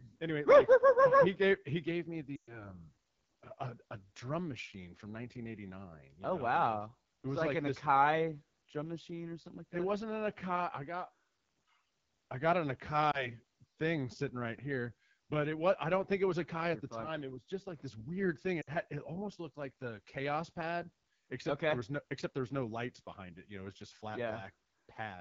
anyway, like he gave he gave me the um a, a drum machine from 1989. oh know? wow! It was, it was like, like, an this, Akai drum machine or something like that. It wasn't an Akai. I got I got an Akai thing sitting right here, but it was I don't think it was Akai at the fun. time. It was just like this weird thing, had, it almost looked like the Kaoss Pad, except okay. there was no except there was no lights behind it. You know, it was just flat yeah. black pads.